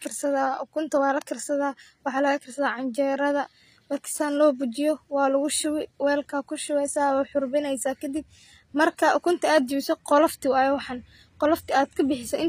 karsada ukunta walakarsada ,wxa lagakrsada canjereda marki san lobujiyo walagu shubi welk a kushubi, welk akushubeyasa wad xurbineysa kadip marka ukunta adjabiso qolofti waye wxan qoliftada adkabixise